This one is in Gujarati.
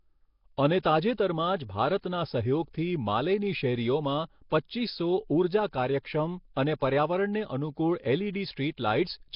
અને તાજેતરમાં જ ભારતના સહયોગથી માલેની શેરીઓમાં પચ્ચીસો ઊર્જા કાર્યક્ષમ અને પર્યાવરણને અનુકૂળ એલઈડી સ્ટ્રીટ લાઇટ્સ